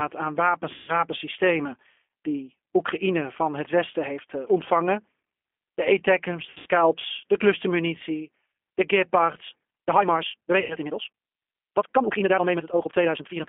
aan wapens wapensystemen die Oekraïne van het Westen heeft eh, ontvangen. De ATACMS, de Scalps, de clustermunitie, de Gepards, de HIMARS. We weten inmiddels. Wat kan Oekraïne daar dan mee met het oog op 2024?